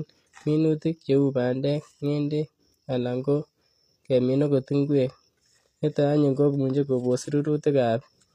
minutik cheu bandek, ng'endek alan ko kemin okot ing'wek niton anyun komuche kobos rurutikab